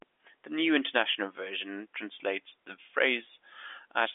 The New International Version translates the phrase as